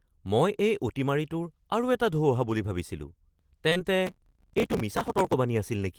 মই এই অতিমাৰীটোৰ আৰু এটা ঢৌ অহা বুলি ভাবিছিলোঁ। তেন্তে এইটো মিছা সতৰ্কবাণী আছিল নেকি?